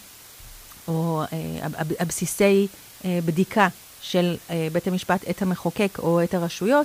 אה, או אה, הבסיסי בדיקה של אה, בית המשפט את המחוקק או את הרשויות,